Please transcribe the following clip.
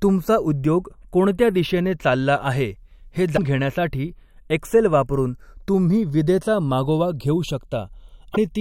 तुमचा उद्योग कोणत्या दिशेने चालला आहे हे घेण्यासाठी, एक्सेल वापरून तुम्ही विदेचा मागोवा घेऊ शकता आणि ती